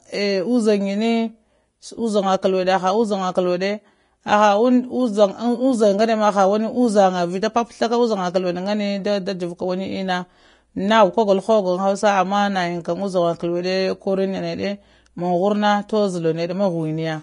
uzangani uzanga kallwede haha uzanga kallut, haha uzanga anungane ma vita phapastha ka uzanga kallweɗe ngane da zovoka ta wani inna nan kagulowo nda hausa ama naŋina kam uzanga kallweda koriyan nda nede ma wurna tozzolo nedema huniya